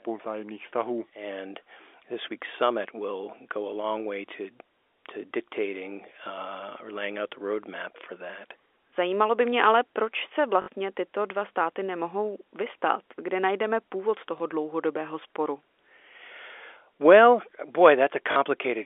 mapu vzájemných vztahů. to dictating uh, or laying out the roadmap for that. Zajímalo by mě ale, proč se vlastně tyto dva státy nemohou vystát, kde najdeme původ toho dlouhodobého sporu. Well, boy, that's a complicated